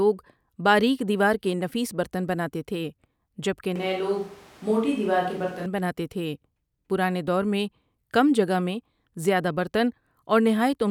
لوگ باریک دیوار کے نفیس برتن بناتے تھے جب کہ نئے لوگ موٹی دیوار کے برتن بناتے تھے پرانے دور میں کم جگہ میں زیادہ برتن اور نہایت